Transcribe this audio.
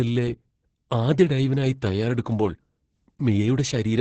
ഫൈനലിലെ ആദ്യ ഡൈവിനായി തയ്യാറെടുക്കുമ്പോൾ മിയയുടെ ശരീരം